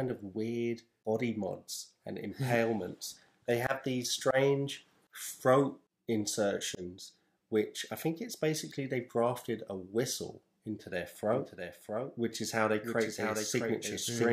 of weird body mods and impalements. they have these strange throat insertions, which I think it's basically they've grafted a whistle into their throat which is how they create their signature mm.